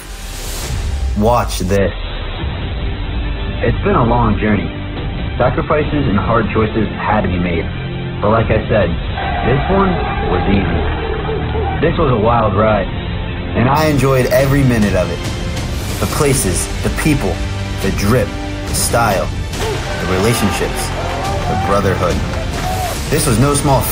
Watch this. It's been a long journey. Sacrifices and hard choices had to be made. But like I said, this one was easy. This was a wild ride, and I enjoyed every minute of it the places, the people, the drip, the style, the relationships, the brotherhood. This was no small